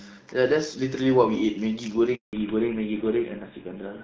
ya that's literally what we eat Maggi-Goreng Maggi-Goreng Maggi-Goreng and Nasi-Kandar